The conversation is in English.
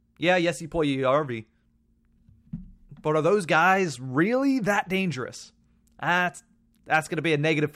Yeah, Jesse Puljujärvi. But are those guys really that dangerous? That's that's going to be a negative